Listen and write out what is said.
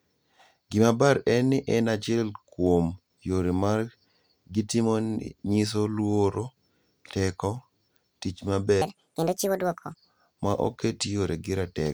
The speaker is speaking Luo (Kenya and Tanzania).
Gima ber en ni achiel kuom yore mar gitimo nyiso luoro, teko, tich maber kendo chiwo duoko maoket yore gi rateko